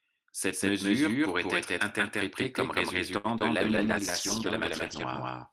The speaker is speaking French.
Cette mesure pourrait être interprété comme résultant de l'annihilation de la matière noire.